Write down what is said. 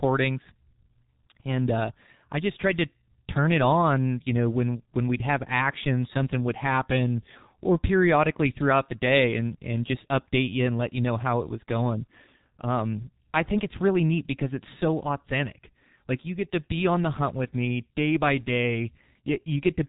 recordings. And uh, I just tried to turn it on, you know, when when we'd have action, something would happen, or periodically throughout the day, and and just update you and let you know how it was going. Um, I think it's really neat because it's so authentic. Like you get to be on the hunt with me day by day you, you get to